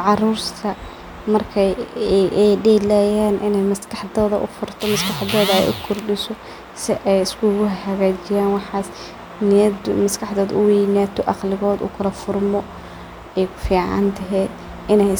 markay delayan in ay maskaxdoda udisto si ay iskuguhagajiyan waxas, maskaxdod u weynato maskaxdod ufuranto ay uficantaho , in ay